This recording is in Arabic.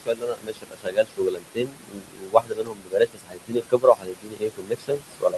شويه اللي انا ماشي ابقى شغال شغلانتين وواحده منهم ببلاش بس هتديني خبره وهتديني ايه كونكشنز وعلاقات